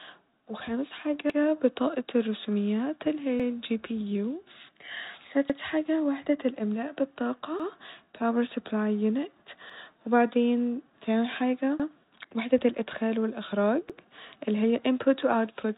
وخامس حاجة بطاقة الرسوميات اللي هي الجي بي يو سادس حاجة وحدة الإملاء بالطاقة باور سابلاي يونيت وبعدين تاني حاجة وحدة الإدخال والإخراج اللي هي ان بوت وأوت بوت